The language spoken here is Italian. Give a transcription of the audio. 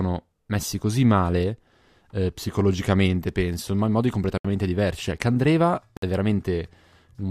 sono messi così male eh, psicologicamente, penso, ma in modi completamente diversi. Cioè, Candreva è veramente un